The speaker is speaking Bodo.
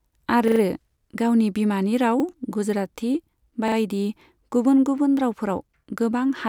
आरो गावनि बिमानि राव गुजराती बायदि गुबुन गुबुन रावफोराव गोबां